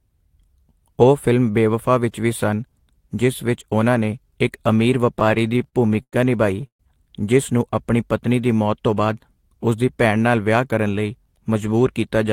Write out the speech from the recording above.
ਉਹ ਫ਼ਿਲਮ ਬੇਵਫ਼ਾ ਵਿੱਚ ਵੀ ਸਨ, ਜਿਸ ਵਿੱਚ ਉਹਨਾਂ ਨੇ ਇੱਕ ਅਮੀਰ ਵਪਾਰੀ ਦੀ ਭੂਮਿਕਾ ਨਿਭਾਈ ਜਿਸ ਨੂੰ ਆਪਣੀ ਪਤਨੀ ਦੀ ਮੌਤ ਤੋਂ ਬਾਅਦ, ਉਸ ਦੀ ਭੈਣ ਨਾਲ ਵਿਆਹ ਕਰਨ ਲਈ ਮਜਬੂਰ ਕੀਤਾ